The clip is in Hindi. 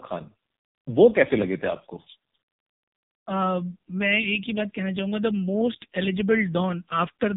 खान वो कैसे लगे थे आपको Uh, मैं एक ही बात कहना चाहूंगा the most eligible Don after